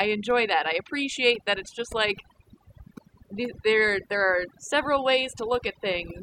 enjoy that. I appreciate that it's just like th- there there are several ways to look at things